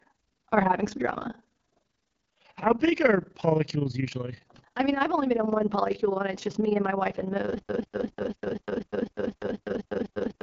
are having some drama. How big are polycules usually? I mean, I've only been on one polycule, and it's just me and my wife and Moose. we